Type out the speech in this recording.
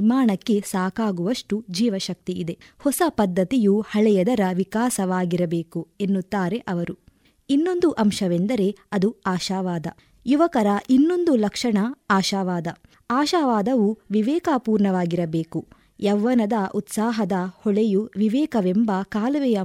ನಿರ್ಮಾಣಕ್ಕೆ ಸಾಕಾಗುವಷ್ಟು ಜೀವಶಕ್ತಿ ಇದೆ ಹೊಸ ಪದ್ಧತಿಯು ಹಳೆಯದರ ವಿಕಾಸವಾಗಿರಬೇಕು ಎನ್ನುತ್ತಾರೆ ಅವರು ಇನ್ನೊಂದು ಅಂಶವೆಂದರೆ ಅದು ಆಶಾವಾದ ಯುವಕರ ಇನ್ನೊಂದು ಲಕ್ಷಣ ಆಶಾವಾದ ಆಶಾವಾದವು ವಿವೇಕಪೂರ್ಣವಾಗಿರಬೇಕು ಯೌವನದ ಉತ್ಸಾಹದ ಹೊಳೆಯು ವಿವೇಕವೆಂಬ ಕಾಲುವೆಯ